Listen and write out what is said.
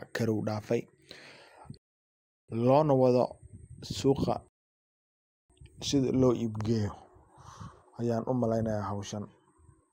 karow daafay loona wado suuqa sidi loo iib geeyo ayan u malaynaya hawshan